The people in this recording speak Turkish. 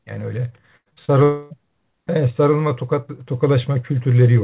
yani öyle. Sarılma, e, sarılma, tokat, tokalaşma kültürleri